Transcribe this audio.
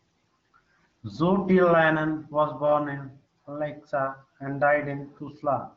Juutilainen was born in Lieksa, and died in Tuusula.